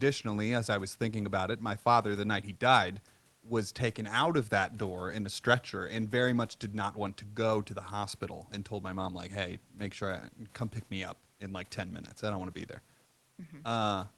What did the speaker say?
additionally, as I was thinking about it, my father the night he died was taken out of that door in a stretcher and very much did not want to go to the hospital and told my mom like hey make sure I, come pick me up in like 10 minutes i don't want to be there mm-hmm. uh,